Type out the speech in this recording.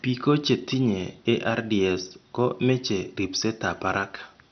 Biko chetinye ARDS ko meche ribsetab barak.